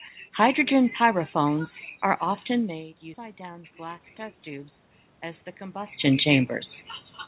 Hydrogen pyrophones are often made using upside-down glass test tubes as the combustion chambers.